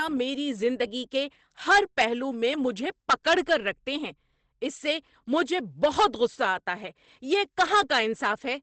میری زندگی کے ہر پہلو میں مجھے پکڑ کر رکھتے ہیں اس سے مجھے بہت غصہ آتا ہے۔ یہ کہاں کا انصاف ہے۔